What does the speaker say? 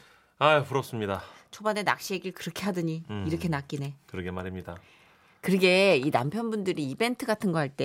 아 부럽습니다. 초반에 낚시 얘기를 그렇게 하더니 음, 이렇게 낚이네. 그러게 말입니다. 그러게 이 남편분들이 이벤트 같은 거 할